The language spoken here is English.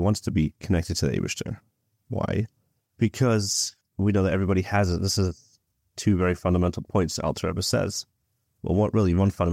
wants to be connected to the e Why? Because we know that everybody has it. This is two very fundamental points that Alter Rebbe says. Well, what really one fundamental